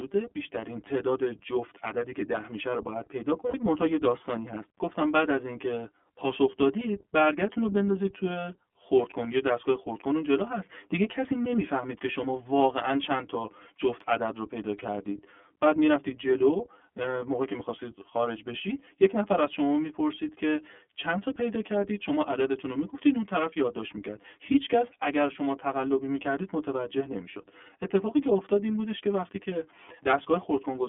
بیشترین تعداد جفت عددی که ده میشه رو باید پیدا کنید متای داستانی هست گفتم بعد از اینکه پاسخ دادید برگتون رو بندازید توی خورد کن دستگاه خورد کن اون جلو هست دیگه کسی نمیفهمید که شما واقعا چند تا جفت عدد رو پیدا کردید بعد میرفتید جلو موقع که میخواستید خارج بشید یک نفر از شما میپرسید که چند تا پیدا کردید شما عددتون رو میگفتید اون طرف یادداشت میکرد هیچکس اگر شما تقلبی میکردید متوجه نمیشد اتفاقی که افتاد این بودش که وقتی که دستگاه خردکن